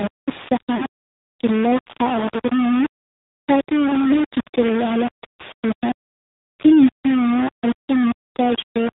نحسها في اللوحة، أو الأغنية، هذي ما تقدر الآلات تحس فيها، في النهاية، الفن يحتاج روح،